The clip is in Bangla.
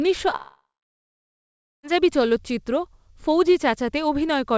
ঊনিশশো পঞ্জাবি চলচ্চিত্র ফৌজি চাচাতে অভিনয়